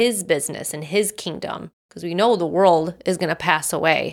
his business and his kingdom because we know the world is going to pass away.